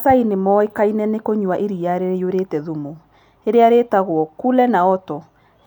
Maasai nĩ moĩkaine nĩ kũnyua iria rĩiyũrĩte thumu, rĩrĩa rĩĩtagwo "kule naoto",